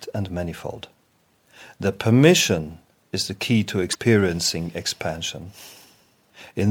and manifold. The permission is the key to experiencing expansion. In